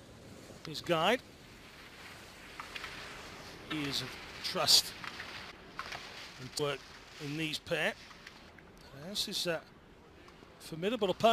his guide. Years of trust and teamwork in these pair. Haraus is a formidable